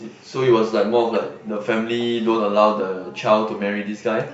so it was like more of like the family don't allow the child to marry this guy